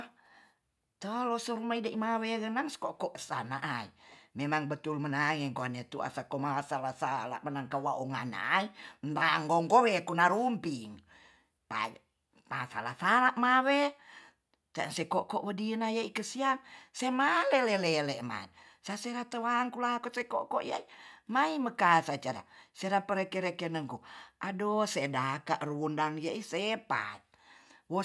tolo suimeidei mawe genang su ko'ko sana ai. memang betul menae koneng tu asa komang asal a salah menangkowa anai bagongkowe kunarumping ai masala-sala mawe ta si ko'ko medie nae e kasiang se malele le le man caserang tewang kulang te se ko'ko yei mai meka sajarah sera pareke-reke nengku adoh daka ruwundang ye isepat